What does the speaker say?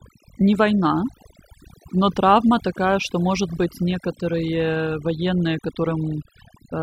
не война, но травма такая, что, может быть, некоторые военные, которым